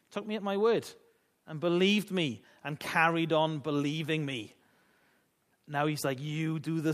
took me at my word, and believed me, and carried on believing me. Now he's like, You do the